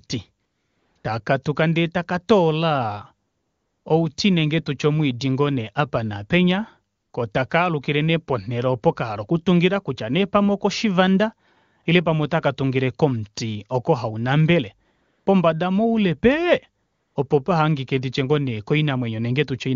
takatuka ndee taka toola outi ile tutye omwiidi ngoo nee apa naapenya, koo taka alukile nee ponele opo kahala okutungila, kutya nee pamwe okoshivanda ile pamwe otaka tungile komuti oko haunambele pombada moule pee, opo pahahangike ngoonee nditye koinamwenyo nenge tutye